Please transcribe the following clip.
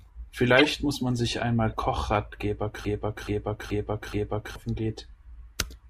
Vielleicht muss man sich einmal Kochratgeber kritisch einkaufen geht.